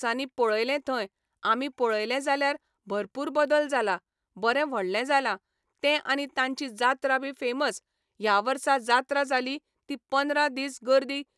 वर्सांनी पळयलें थंय आमी पळयलें जाल्यार भरपूर बदल जाला बरें व्हडलें जालां तें आनी तांची जात्रा बी फेमस ह्या वर्सा जात्रा जाली ती पंदरा दीस गर्दी